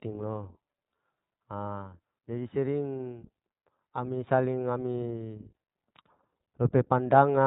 lo yeyi sering ami saling ami pepepandangan